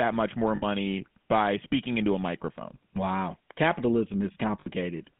that much more money by speaking into a microphone. Wow, capitalism is complicated,